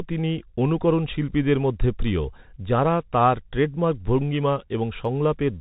তিনি অনুকরণশিল্পীদের মধ্যে প্রিয়, যাঁরা তাঁর ট্রেডমার্ক ভঙ্গিমা এবং সংলাপের